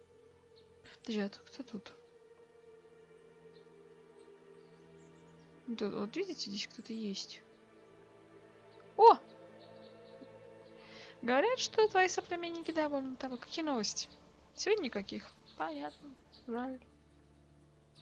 Подожди, а тут кто тут? Вот, вот видите, здесь кто-то есть. О! Говорят, что твои соплеменники довольны тобой. Какие новости? Сегодня никаких. Понятно. Жаль.